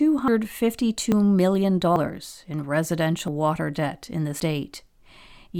$252 million in residential water debt in the state.